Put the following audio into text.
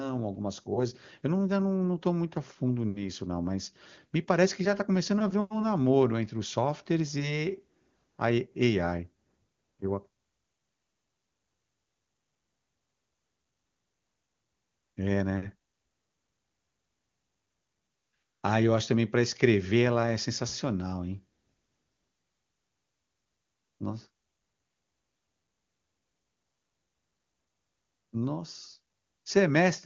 algumas coisas. Eu não, ainda não estou muito a fundo nisso, não, mas me parece que já está começando a haver um namoro entre os softwares e a AI. Eu, ac- é, né? Ah, eu acho também para escrever ela é sensacional, hein? Nossa, nossa. Você é mestre?